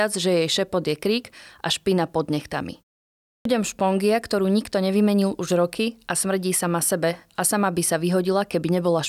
že jej šepot je krík a špina pod nechtami. budem špongia, ktorú nikto nevymenil už roky a smrdí sama sebe a sama by sa vyhodila, keby nebola